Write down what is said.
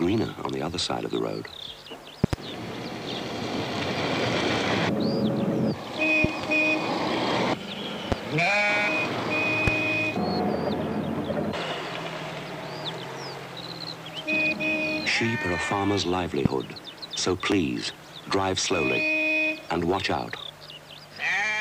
greener on the other side of the road. Sheep are a farmer's livelihood, so please drive slowly and watch out.